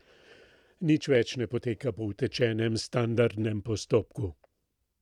Nič več ne poteka po utečenem, standardnem postopku.